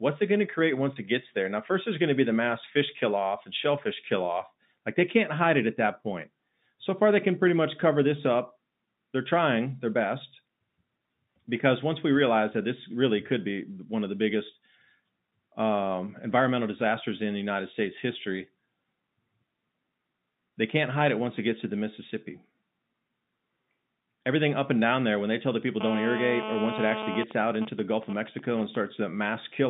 what's it going to create once it gets there? Now, first there's going to be the mass fish kill off and shellfish kill off. Like they can't hide it at that point. So far, they can pretty much cover this up. They're trying their best because once we realize that this really could be one of the biggest um, environmental disasters in the United States history. They can't hide it once it gets to the Mississippi. Everything up and down there, when they tell the people don't irrigate, or once it actually gets out into the Gulf of Mexico and starts that mass kill